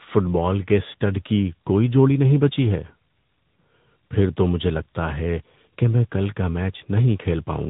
Fit بال کے stud کی کوئی جوڑی نہیں بچی ہے؟ پھر تو مجھے لگتا ہے کہ میں کل کا میچ نہیں کھیل پاؤں